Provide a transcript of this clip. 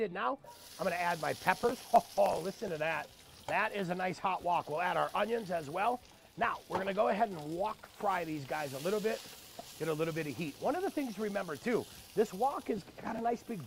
now. I'm gonna add my peppers. Oh, listen to that. That is a nice hot wok. We'll add our onions as well. Now, we're gonna go ahead and wok fry these guys a little bit get a little bit of heat. One of the things to remember too, this wok has got a nice big